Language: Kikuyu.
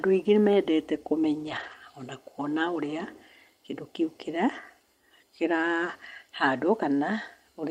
aingĩ nĩ mendete kũmenya, ona kuona ũrĩa kĩndũ kĩu kĩrahandwo kana